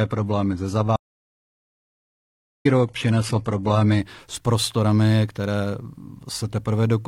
problémy se zaváděním, rok přinesl problémy s prostorami, které se teprve